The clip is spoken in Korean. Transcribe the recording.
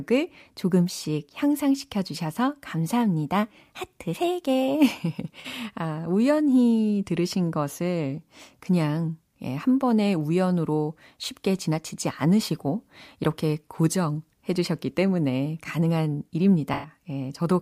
조금씩 향상시켜 주셔서 감사합니다. 하트 3개. 아, 우연히 들으신 것을 그냥 예, 한 번의 우연으로 쉽게 지나치지 않으시고 이렇게 고정 해주셨기 때문에 가능한 일입니다. 예, 저도